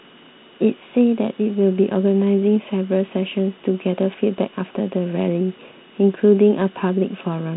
it said that it will be organising several sessions to gather feedback after the Rally including a public forum